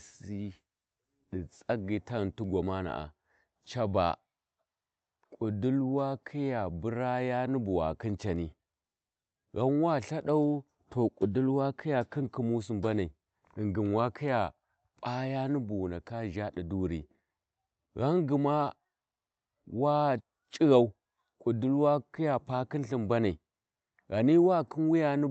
ghamasi di tsagyi taghum ti gwamana’a Caba ƙudilli wa kiya bura yani bu wa khin cani ghan Wa Ithadau Ho ƙudili wa Khiya Khin Khumusi mbanai ghingin wa Khiya p’a yani bu wa ndaka Khiya zha di duri, ghan gma wa c’ighau ƙudili wa khiya pa khin lthin mbanai ghani wa ghikhin yani